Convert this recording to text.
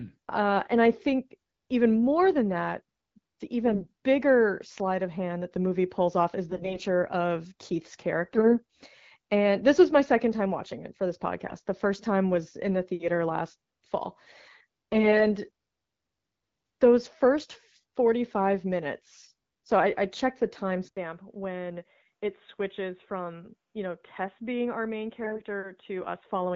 Mm. Uh, and I think even more than that, the even bigger sleight of hand that the movie pulls off is the nature of Keith's character. And this was my second time watching it for this podcast. The first time was in the theater last fall. And those first 45 minutes. So I, I checked the timestamp when it switches from, you know, Tess being our main character to us following